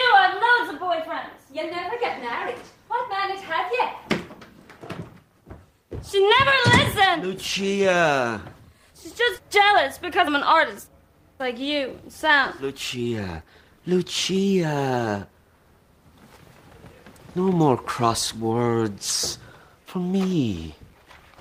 I've loads of boyfriends. You never get married. What man it have you? She never listens! Lucia! just jealous because I'm an artist. Like you, Sam. Lucia. Lucia. No more crosswords for me.